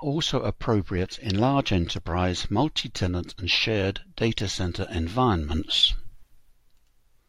also appropriate in large enterprise, multi-tenant and shared data center environments.